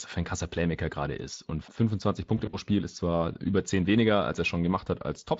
er für ein krasser Playmaker gerade ist. Und 25 Punkte pro Spiel ist zwar über 10 weniger, als er schon gemacht hat als